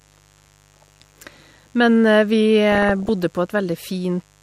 Men vi bodde på et veldig fint...